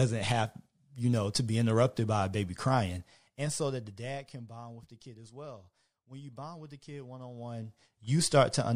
doesn't have you know to be interrupted by a baby crying and so that the dad can bond with the kid as well. When you bond with the kid one on one, you start to